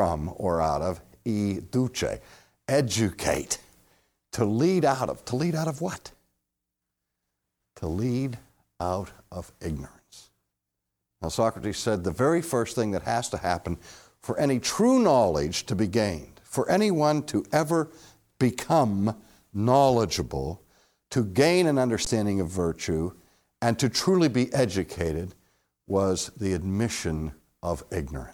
from or out of, e duce, educate, to lead out of. To lead out of what? To lead out of ignorance. Now, Socrates said the very first thing that has to happen for any true knowledge to be gained, for anyone to ever become knowledgeable, to gain an understanding of virtue, and to truly be educated, was the admission of ignorance.